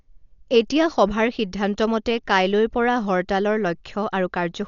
এতিয়া সভাৰ সিদ্ধান্তমতে কাইলৈৰ পৰা হৰতালৰ লক্ষ্য আৰু